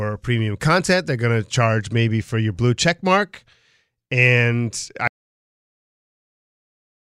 premium content. They're going to charge maybe for your blue check mark and I